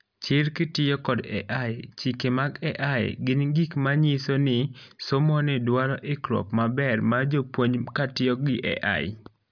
Chir kitiyo kod AI ,chike mag AI gin gik manyiso ni somoni duaro ikruok maber mar jopuonj katiyo gi AI